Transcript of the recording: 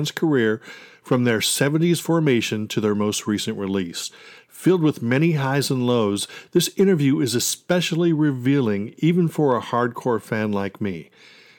career from their 70s formation to their most recent release. Filled with many highs and lows, this interview is especially revealing even for a hardcore fan like me.